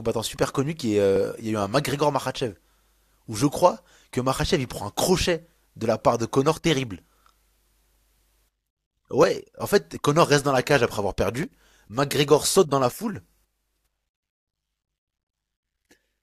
combattant super connu qui est. euh, il y a eu un McGregor Makhachev. Où je crois que Makhachev il prend un crochet de la part de Conor terrible. Ouais, en fait, Conor reste dans la cage après avoir perdu. McGregor saute dans la foule.